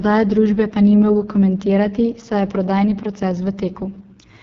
Prodaje družbe pa ni mogel komentirati, saj je prodajni proces v teku.